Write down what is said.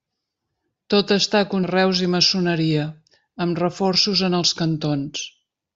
Està tot carreus i maçoneria, amb reforços en els cantons.